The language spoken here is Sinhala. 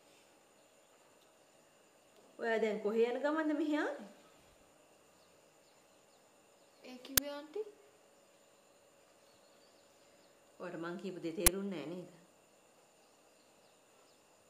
ඔයා දැන් කොහේ යන ගමන්ද මෙහි ආවේ? ඒ කිව්වේ ආන්ටි? ඔයාට මං කියපු දේ තේරුන්නේ නැහැ නේද?